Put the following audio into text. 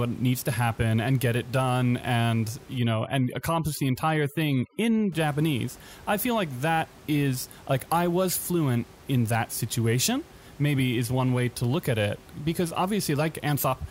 what needs to happen and get it done and, you know, and accomplish the entire thing in Japanese, I feel like that is like I was fluent in that situation maybe is one way to look at it because obviously like ansop